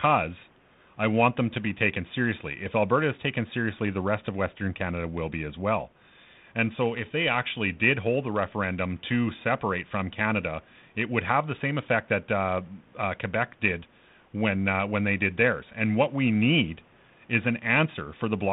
because I want them to be taken seriously. If Alberta is taken seriously, the rest of Western Canada will be as well. And so, if they actually did hold the referendum to separate from Canada, it would have the same effect that uh, uh, Quebec did when uh, when they did theirs. And what we need is an answer for the Bloc